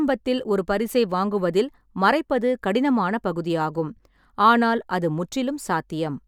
ஆரம்பத்தில் ஒரு பரிசை வாங்குவதில் மறைப்பது கடினமான பகுதியாகும், ஆனால் அது முற்றிலும் சாத்தியம்.